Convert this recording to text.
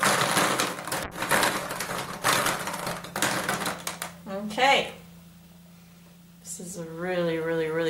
Okay. This is a really, really, really